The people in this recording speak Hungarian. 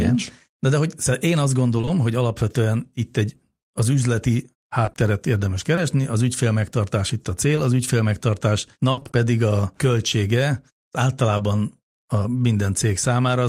nincs. De, de hogy szóval én azt gondolom, hogy alapvetően itt egy az üzleti hátteret érdemes keresni, az ügyfél megtartás itt a cél, az ügyfél megtartásnak pedig a költsége általában a minden cég számára, az